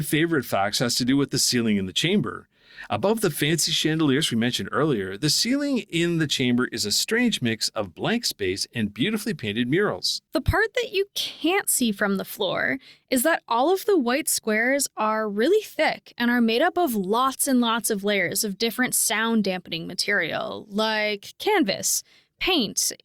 favorite facts has to do with the ceiling in the chamber. Above the fancy chandeliers we mentioned earlier, the ceiling in the chamber is a strange mix of blank space and beautifully painted murals. The part that you can't see from the floor is that all of the white squares are really thick and are made up of lots and lots of layers of different sound dampening material, like canvas, paint,